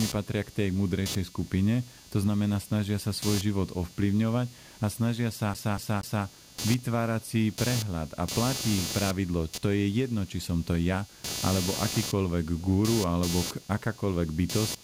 patria k tej múdrejšej skupine. To znamená, snažia sa svoj život ovplyvňovať a snažia sa vytvárať si prehľad a platí pravidlo. To je jedno, či som to ja, alebo akýkoľvek guru, alebo akákoľvek bytosť,